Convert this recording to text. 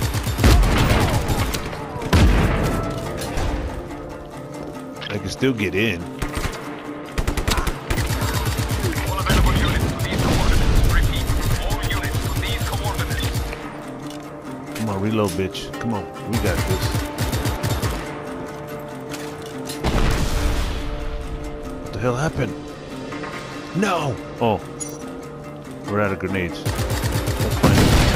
I can still get in. Come on, reload, bitch. Come on, we got this. What the hell happened? No! Oh. We're out of grenades. That's